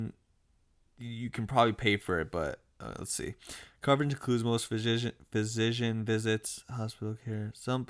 You can probably pay for it, but uh, let's see. Coverage includes most physician physician visits, hospital care, supplement.